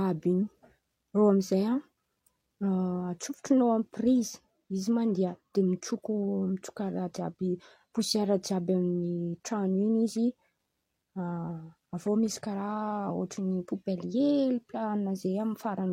àby in̈y. Irô amizay a atsofitrin̈ao amy prizy, izy mandeha de mitroko mitroka raha jiàby posiera jiàby amy tran̈o in̈y izy avy eo misy karàha ôhatrin̈y pobely hely pla-an̈y zay amy faran̈y